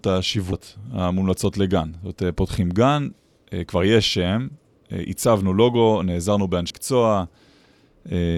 השיווקיות המומלצות לגן? זאת אומרת, פותחים גן, אה, כבר יש שם, עיצבנו אה, לוגו, נעזרנו באנשי מקצוע, אה,